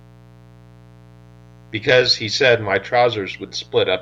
Because he said my trousers would split up